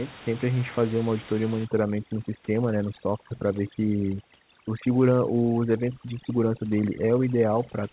sempre a gente fazia uma auditoria e monitoramento no sistema, né, no software, para ver se o segura... os eventos de segurança dele é o ideal para estar